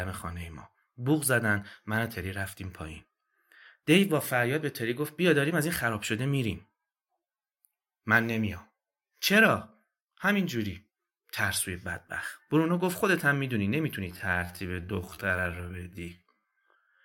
دم خانه ما بوغ زدن من و تری رفتیم پایین دیو با فریاد به تری گفت بیا داریم از این خراب شده میریم من نمیام چرا همین جوری ترسوی بدبخ برونو گفت خودت هم میدونی نمیتونی ترتیب دختره رو بدی